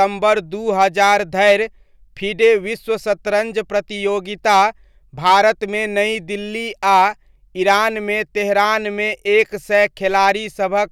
दिसम्बर दू हजार धरि फिडे विश्व शतरञ्ज प्रतियोगिता भारतमे नइ दिल्ली आ ईरानमे तेहरानमे एक सय खेलाड़ीसभक